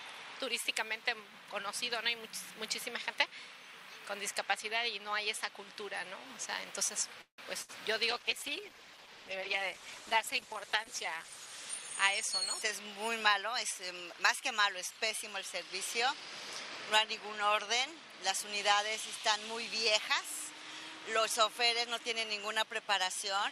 turísticamente conocido, ¿no? Hay muchísima gente con discapacidad y no hay esa cultura, ¿no? O sea, entonces, pues yo digo que sí, debería de darse importancia eso, ¿no? Es muy malo, es em, más que malo, es pésimo el servicio, no hay ningún orden, las unidades están muy viejas, los oferes no tienen ninguna preparación,